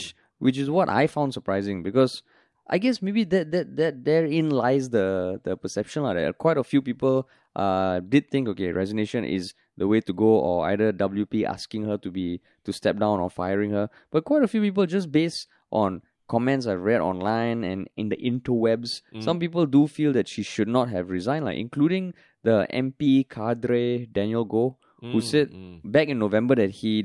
mm. which is what I found surprising because I guess maybe that that that therein lies the the perception like that. Quite a few people uh did think okay, resignation is the way to go, or either WP asking her to be to step down or firing her. But quite a few people just based on comments I've read online and in the interwebs, mm. some people do feel that she should not have resigned, like including the MP cadre Daniel Goh who mm, said mm. back in November that he